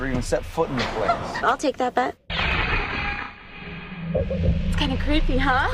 even set foot in the place. I'll take that bet. It's kind of creepy, huh?